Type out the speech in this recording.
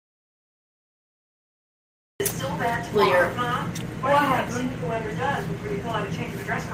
Clear. What happened?